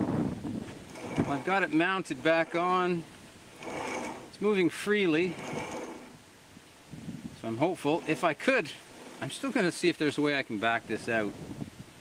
I've got it mounted back on. It's moving freely. So I'm hopeful. If I could, I'm still going to see if there's a way I can back this out.